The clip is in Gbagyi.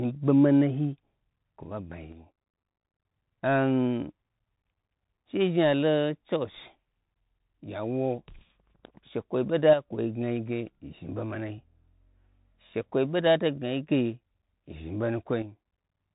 zhni ɓomanai kwo ɓa bmai zhni am n sheyi zhni ya lo church yawo shekwoyi boda kwoi gnaige yi zhni ɓo manai, she kwoyi ɓoda to gnai ge yi zhni bo nukwoim